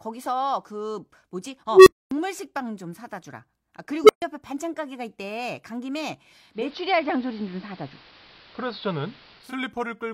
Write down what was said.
거기서 그 뭐지? 곡물 식빵 좀 사다 주라. 아 그리고 옆에 반찬 가게가 있대. 간 김에 메추리알 장조림 좀 사다 줘. 그래서 저는 슬리퍼를